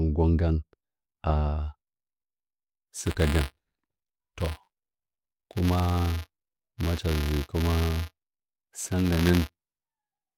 gonggan a sɨkəgən kuma ma nzi kuma sən henən